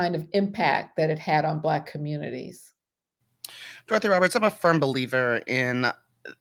of impact that it had on Black communities. Dorothy Roberts, I'm a firm believer in